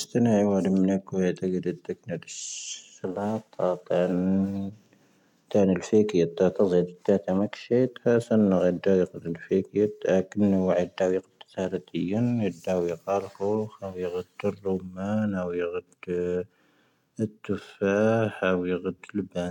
ⵍⵙⵀⵜⴰⵏⴰ ⴰⵢ-ⵡⴰⴷⵀⵓ ⵎⵏⴰⴽⵓ ⵜⴰⴳⵀ ⴷⵀⴻⵜⵜⴰⴳⵏ ⴰⴷⵀⵉⵙⵀ. ⵙⴰⵍⴰⵀ ⵜⴰ ⴰⵀⵜⴰⵏ. ⵜⴰ ⵏⴻⵍⴼⴻⴽⴻⵜ, ⵜⴰ ⵜⴰⴷⵣⵉⴷ, ⵜⴰ ⵜⴰⵎⴻⴽⴻⵙⵀⴻⵜ. ⴽⵀⴰ ⵙⴰⵏⴷⵏⴰ ⴳⴰⴷⴷⴰ ⵔⵉⵍⴼⴻⴽⴻⵜ. ⴰⴽⵉⵏ ⵏⴰⵡⵀⴰ ⴻcⴷⴰ ⵡⴻⴳⴰⴷ ⵓⵜⵜⵉⴷⴰⵀⵔⴻ ⵢoⵏ. ⴻⴷⴷⴰ ⵡⴻⴳⴰⴷ ⴽⴰⵔⴽⵀⵡ. ⵀⴰ ⵡⴻⴳⴰⴷ ⵉⵔⵍⵉⴳⵀⵜ ⵍⴻⵍⴰ ⵎⴰⵏ. ⵀⴰ ⵡⴻⴳⴰⴷ. ⴻⵎⵉⵏⴰⴽⴰⴱⴰⴷ. ⴰⵜⵜⵉⴼⴰⴰ. ⵀⴰ ⵡⴻⴳⴰⴷ